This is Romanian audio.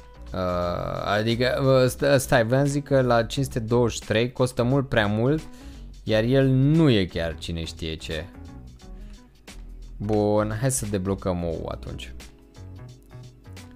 Uh, adică, uh, stai, vreau zic că la 523 costă mult prea mult, iar el nu e chiar cine știe ce. Bun, hai să deblocăm ou atunci.